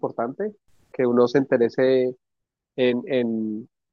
importante, que uno se interese en, en,